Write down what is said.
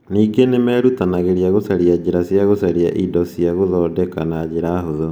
Ningĩ nĩ merutanagĩria gũcaria njĩra cia gũcaria indo cia gũthondeka na njĩra hũthũ.